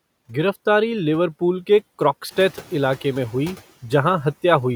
गिरफ्तारी लिवरपूल के क्रोक्सटेथ इलाके में हुई, जहाँ हत्या हुई